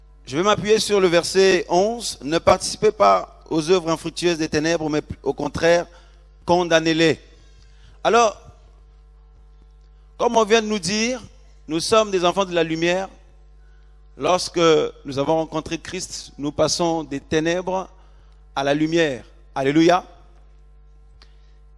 Je vais m'appuyer sur le verset 11. Ne participez pas aux œuvres infructueuses des ténèbres, mais au contraire, condamnez-les. Alors, comme on vient de nous dire, nous sommes des enfants de la lumière. Lorsque nous avons rencontré Christ, nous passons des ténèbres à la lumière. Alléluia.